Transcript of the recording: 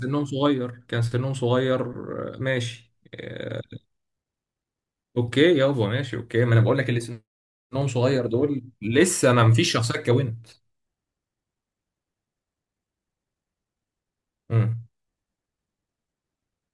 سنهم صغير كان سنهم صغير آه، ماشي آه، اوكي يابا ماشي اوكي ما انا بقول لك اللي سنهم صغير دول لسه ما فيش شخصية اتكونت مم.